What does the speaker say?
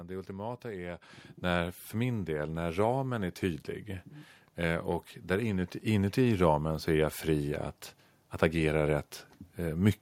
det ultimata är när, för min del, när ramen är tydlig. Eh, och där inuti, inuti ramen så är jag fri att, att agera rätt eh, mycket.